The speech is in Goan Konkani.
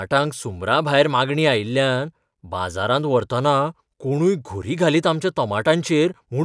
तोमाटांक सुमराभायर मागणी आयिल्ल्यान बाजारांत व्हरतना कोणूय घुरी घालीत आमच्या तोमाटांचेर म्हूण